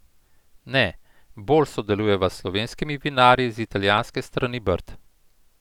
Ne, bolj sodelujeva s slovenskimi vinarji z italijanske strani Brd.